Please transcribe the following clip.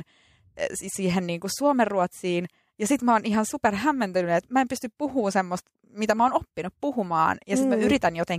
eh, siihen niin kuin suomen ruotsiin – ja sit mä oon ihan super hämmentynyt, että mä en pysty puhumaan semmoista, mitä mä oon oppinut puhumaan. Ja sit mm. mä yritän jotenkin